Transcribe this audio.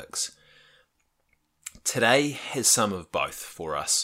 topics. Today has some of both for us